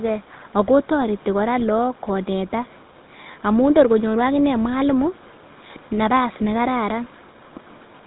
ke ako kakebos kora laag konetak amun tor konyoru aginee mwalimu nabas nekararan